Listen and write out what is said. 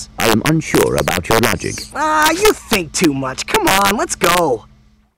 I am unsure about your logic. Ah, you think too much. Come on, let's go.